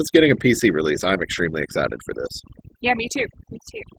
it's getting a PC release, I'm extremely excited for this. Yeah, me too. Me too.